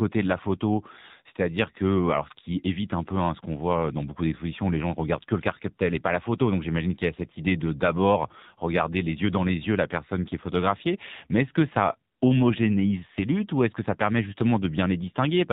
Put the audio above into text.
côté de la photo, c'est-à-dire que, alors ce qui évite un peu hein, ce qu'on voit dans beaucoup d'expositions, les gens regardent que le cartel et pas la photo, donc j'imagine qu'il y a cette idée de d'abord regarder les yeux dans les yeux la personne qui est photographiée, mais est-ce que ça homogénéise ces luttes ou est-ce que ça permet justement de bien les distinguer